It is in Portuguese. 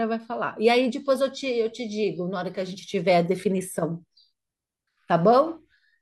vai falar. E aí depois eu te, eu te digo, na hora que a gente tiver a definição, tá bom?